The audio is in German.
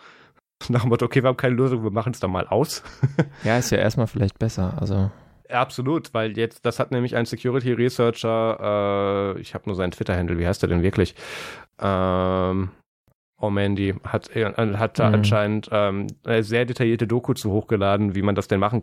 Nach dem Motto, okay, wir haben keine Lösung, wir machen es dann mal aus. ja, ist ja erstmal vielleicht besser. Also. Absolut, weil jetzt, das hat nämlich ein Security Researcher, äh, ich habe nur seinen Twitter-Handle, wie heißt er denn wirklich? Ähm, Oh Mandy hat, äh, hat mhm. anscheinend ähm, eine sehr detaillierte Doku zu hochgeladen, wie man das denn machen